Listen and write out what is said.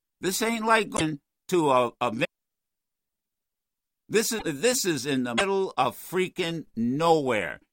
This ain't like going to a, a vineyard. This this is in the middle of freaking nowhere.